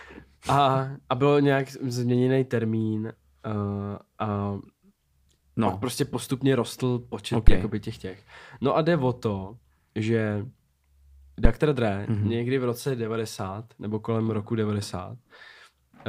a, a byl nějak změněný termín a, uh, a no. prostě postupně rostl počet okay. jakoby těch těch. No a jde o to, že Dr. Dre mm-hmm. někdy v roce 90, nebo kolem roku 90, uh,